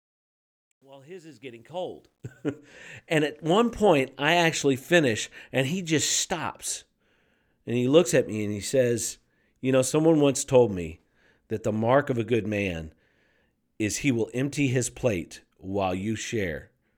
while his is getting cold. and at one point, I actually finish, and he just stops, and he looks at me and he says, you know, someone once told me that the mark of a good man is he will empty his plate while you share.